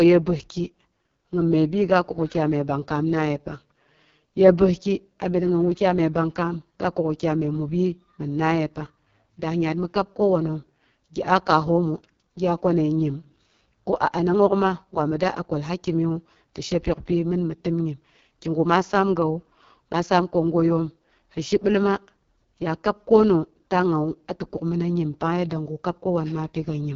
kukyəi bəski gin məi bi ga kwa wukyai məi bang kaamna yepang. Ye bəski abi nigin wukyai məi ɓangkaam ga kuk wukyai məi mubyi mɨnna yepang. Yaat mi kab kowanoom gi a kassommu, gya ni nyim ko a anangngok ma, mi da a kwal hakiniwu, ti she yok pyi min mi təm nyim kigu ma saamgawu maa saam ko gaiyoom, hi shi biloma ya kab ko nooh ta ngawu ati kuku mina nyim. Pang yadda gu kab kowan ma kab kowan